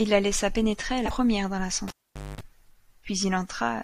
Il la laissa pénétrer la première dans l’ascenseur, puis il entra